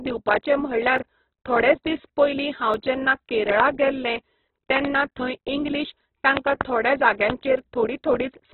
दिवपाचें म्हणल्यार थोडेच दीस पयलीं हांव जेन्ना केरळा गेल्लें तेन्ना थंय इंग्लिश तांकां थोड्या जाग्यांचेर थोडी थोडीच